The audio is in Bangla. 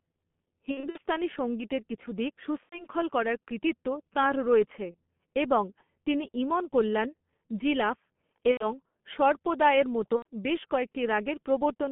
হিন্দুস্তানি সঙ্গীতের কিছু দিক সুশৃঙ্খল করার কৃতিত্ব তাঁর রয়েছে এবং তিনি ইমন কল্যাণ, জিলাফ সর্পদার মতো বেশ কয়েকটি রাগের প্রবর্তন